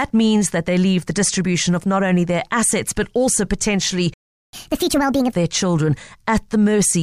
that means that they leave the distribution of not only their assets, but also potentially the future well being of their children at the mercy